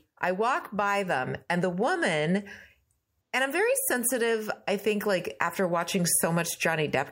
I walk by them and the woman, and I'm very sensitive, I think, like after watching so much Johnny Depp